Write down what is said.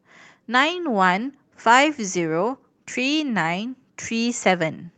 nine one five zero three nine three seven